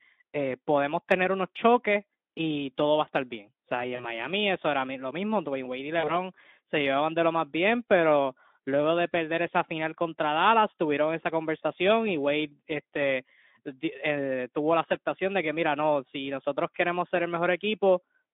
eh, podemos tener unos choques y todo va a estar bien. O sea, y en Miami eso era lo mismo, Wade y se llevaban de lo más bien, pero luego de perder esa final contra Dallas, tuvieron esa conversación y Wade este, eh, tuvo la aceptación de que, mira, no, si nosotros queremos ser el mejor equipo,